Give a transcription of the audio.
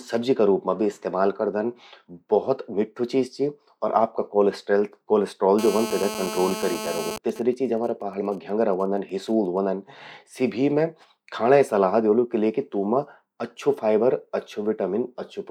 सब्जी का रूप मां भी इस्तेमाल करदन। बहुत मिठ्ठु चीज चि। आपो कोलेस्ट्रॉल ज्वो ह्वंद, तेते कंटोल करी ते रौखद। तिसरी चीज हमरा पहाड़ में घ्यंघरा व्हंदन, हिसूल ह्वंदन, सी भी मैं खाणे सलाह द्योलु किले के तूमां अच्छू फाइबर, अच्छू विटामिन, अच्छू